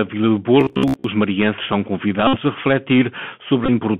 Vila do Porto, os marienses são convidados a refletir sobre a